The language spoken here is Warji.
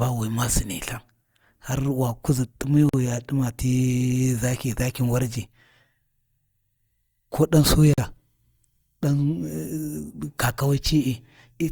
wi ma sini ltha har wa kuʒi t’imi wi ya t’ima ti zaki zakin Warji ko don suya kakawi c'i’ita